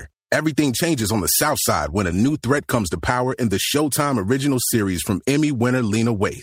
Everything changes on the South Side when a new threat comes to power in the Showtime original series from Emmy winner Lena Waithe.